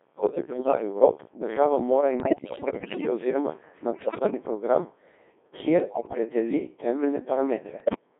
Kot je poudaril Rop, država mora imeti svojo vizijo oziroma nacionalni program, kjer opredeli temeljne parametre.